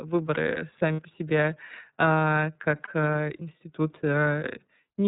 выборы сами по себе а, как а, институт а, не